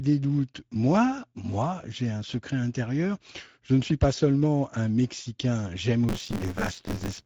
des doutes. Moi, moi, j'ai un secret intérieur. Je ne suis pas seulement un Mexicain, j'aime aussi les vastes espaces